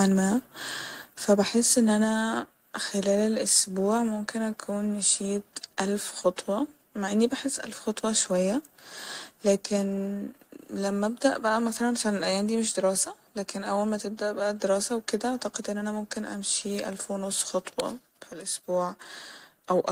ما فبحس إن أنا خلال الأسبوع ممكن أكون مشيت ألف خطوة مع إني بحس ألف خطوة شوية لكن لما أبدأ بقى علشان الأيام دي مش دراسة لكن أول ما تبدأ بقى الدراسة وكده أعتقد إن أنا ممكن أمشي ألف ونص خطوة ف الأسبوع أو